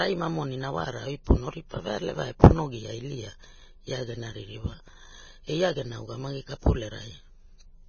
rai ma monna wara oi pono ripa vealeva e pono gia ilia pa gena ririwa e ia gera ugamagi kapulerai